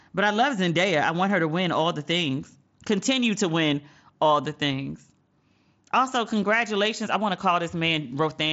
But I love Zendaya. I want her to win all the things, continue to win all the things. Also, congratulations. I want to call this man Rothaniel.